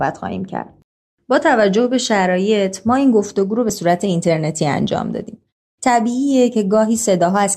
خواهیم کرد. با توجه به شرایط ما این گفتگو رو به صورت اینترنتی انجام دادیم. طبیعیه که گاهی صداها از